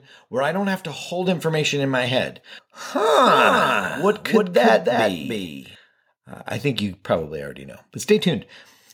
where I don't have to hold information in my head. Huh, what could that be? Uh, I think you probably already know, but stay tuned.